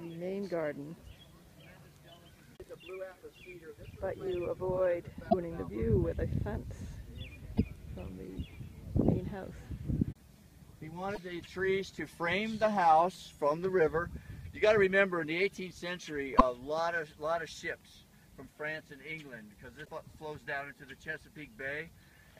the main garden. But you avoid ruining the view with a fence from the main house. He wanted the trees to frame the house from the river. You got to remember in the 18th century, a lot of, lot of ships from France and England because this flows down into the Chesapeake Bay